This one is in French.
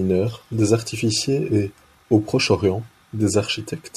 mineurs, des artificiers et, au Proche-Orient, des architectes.